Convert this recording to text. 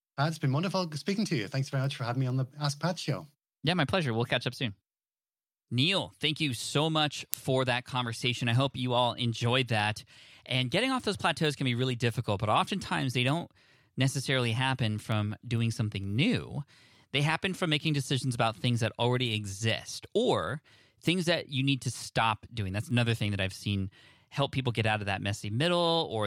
Pat, it's been wonderful speaking to you. Thanks very much for having me on the Ask Pat show. Yeah, my pleasure. We'll catch up soon. Neil, thank you so much for that conversation. I hope you all enjoyed that. And getting off those plateaus can be really difficult, but oftentimes they don't necessarily happen from doing something new. They happen from making decisions about things that already exist or things that you need to stop doing. That's another thing that I've seen help people get out of that messy middle or